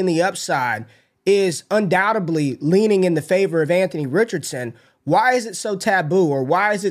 and the upside is undoubtedly leaning in the favor of Anthony Richardson, why is it so taboo or why is it